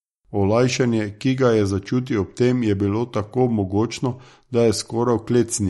Olajšanje, ki ga je začutil ob tem, je bilo tako mogočno, da je skoraj klecnil.